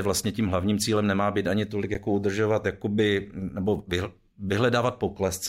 vlastně tím hlavním cílem nemá být ani tolik jako udržovat, jakoby, nebo vyhledávat pokles